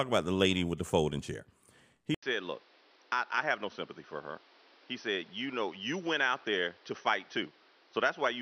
about the lady with the folding chair." He said, "Look, I, I have no sympathy for her." He said, "You know, you went out there to fight too." So that's why you